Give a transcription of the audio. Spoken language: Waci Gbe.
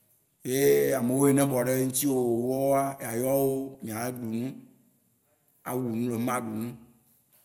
ye ame yio ne bɔ ɖe ŋutsi wò mawóa, atɔ wó, mìa ɖu nu. Awu ne le fima a ɖunu